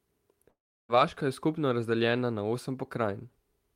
Slovaška je skupno razdeljena na osem pokrajin.